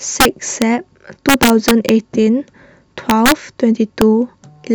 six Sep two thousand and eighteen twelve twenty two